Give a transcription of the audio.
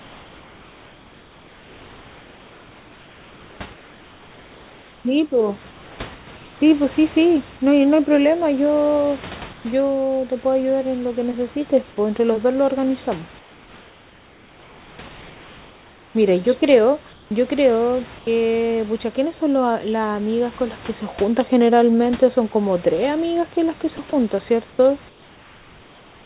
Sí, pues, sí, pues sí, sí, no hay, no hay problema, yo, yo te puedo ayudar en lo que necesites, pues entre los dos lo organizamos. Mira, yo creo, yo creo que, pucha, ¿quiénes son lo- las amigas con las que se junta generalmente? Son como tres amigas que las que se junta, ¿cierto?